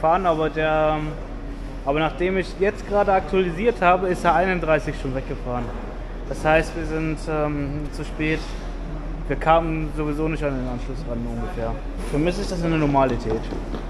aber der... Ähm, aber nachdem ich jetzt gerade aktualisiert habe, ist er 31 schon weggefahren. Das heißt, wir sind ähm, zu spät. Wir kamen sowieso nicht an den Anschluss ran ungefähr. Für mich ist das eine Normalität,